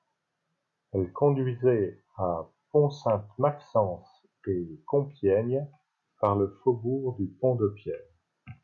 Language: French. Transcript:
Elle conduisait à Pont-Sainte-Maxence et Compiègne, par le faubourg du Pont-de-Pierre.